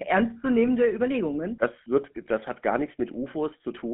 ernstzunehmende Überlegungen. Das wird, das hat gar nichts mit UFOs zu tun,